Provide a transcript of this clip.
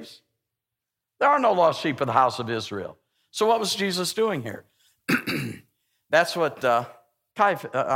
there are no lost sheep of the house of Israel. So, what was Jesus doing here? That's what uh, uh, I'm